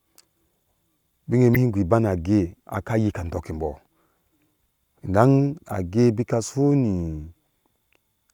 imbóó ka yik andok emboo